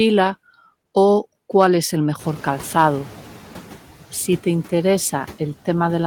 mochila o cuál es el mejor calzado. Si te interesa el tema de la